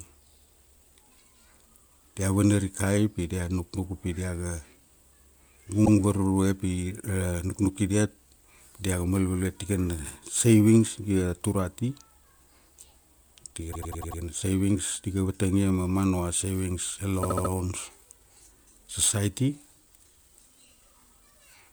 dia vana rikai pi dia nuknuk upi diaga, vung varurue pi, ra nuknuki diat, diaga mal mule tikana savings iga tur ati, tikana saings diga vatang ia ma Manua Savings and Loans Society.